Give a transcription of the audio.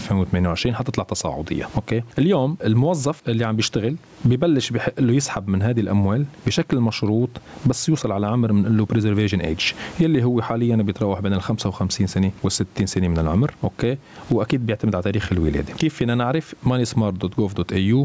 2028 حتطلع تصاعديه اوكي اليوم الموظف اللي عم بيشتغل ببلش بحق له يسحب من هذه الاموال بشكل مشروط بس يوصل على عمر بنقول له بريزرفيشن ايج يلي هو حاليا بيتراوح بين ال 55 سنه وال 60 سنه من العمر اوكي واكيد بيعتمد على تاريخ الولاده كيف فينا نعرف moneysmart.gov.au